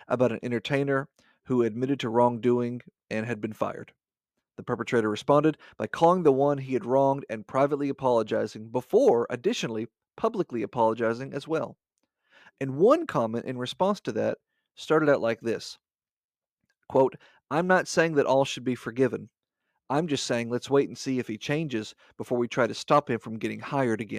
about an entertainer who admitted to wrongdoing and had been fired. The perpetrator responded by calling the one he had wronged and privately apologizing before, additionally, publicly apologizing as well. And one comment in response to that started out like this quote, I'm not saying that all should be forgiven. I'm just saying let's wait and see if he changes before we try to stop him from getting hired again,